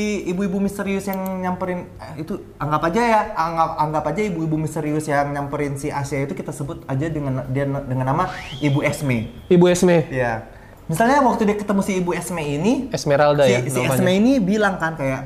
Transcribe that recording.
ibu-ibu misterius yang nyamperin eh, itu anggap aja ya anggap anggap aja ibu-ibu misterius yang nyamperin si Asia itu kita sebut aja dengan dia dengan nama Ibu Esme. Ibu Esme. Iya. Misalnya waktu dia ketemu si Ibu Esme ini, Esmeralda si, ya. Si Esme ini bilang kan kayak